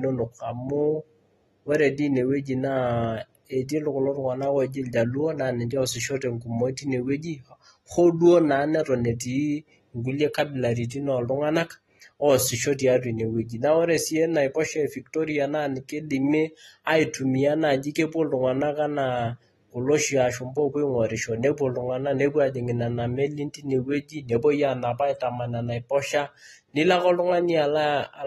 inonok amu ore dii inewueji naa etii kulo tung'anak ooji iljaluo naa ninche oosisho te nkumoi tinewueji hoo duo naa neton etii inkulie kabilaritin ooltung'anak oosisho tiatwa inewueji. Naa ore sii ena aiposha e Victoria naa kidimi naai aitumia kepwo iltung'anak enaa kulo ashumpa oopwo oshi aing'urisho, nepwo iltung'anak, nepwo aajing' nena melin tinewueji, nepwoi aanap aitaman ina aiposha. Nilo ake oltung'ani alo